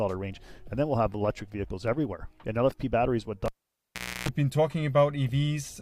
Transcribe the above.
dollar range, and then we'll have electric vehicles everywhere. And LFP batteries, what does we've been talking about EVs uh,